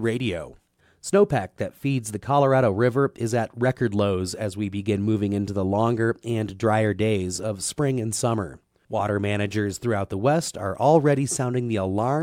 Radio. Snowpack that feeds the Colorado River is at record lows as we begin moving into the longer and drier days of spring and summer. Water managers throughout the West are already sounding the alarm